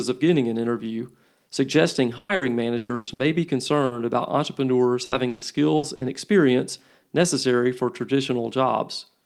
of getting an interview, suggesting hiring managers may be concerned about entrepreneurs having the skills and experience necessary for traditional jobs.